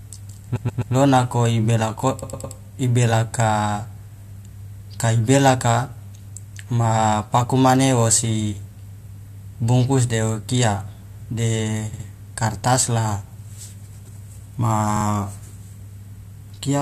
lo nako ibela ibelaka kai belaka ma paku mane wosi bungkus deo kia de kartas la ma kia